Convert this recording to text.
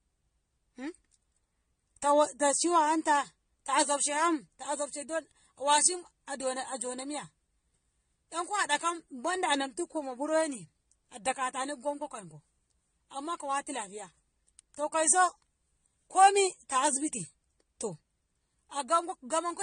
uhhm ta wae taciwon hanta ta zofshe ham azofshe Dol washim adone ajona Miya enko ha'da Kam Banda anamtu Kuma bureni adaka teni ko gonko kann Amma ko wati lahia to kaiso komi ta azibiti to agam gomanko